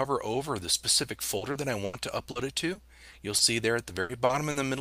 hover over the specific folder that I want to upload it to you'll see there at the very bottom in the middle